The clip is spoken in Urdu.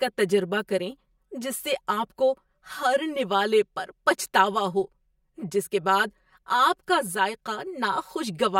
کا تجربہ کریں جس سے آپ کو ہر نوالے پر پچھتاوا ہو، جس کے بعد آپ کا ذائقہ ناخوشگوار